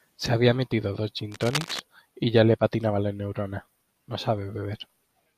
Se había metido dos gintonics y ya le patinaba la neurona; no sabe beber.